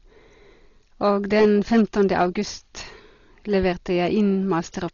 Og den femtende august leverte jeg inn masteroppgave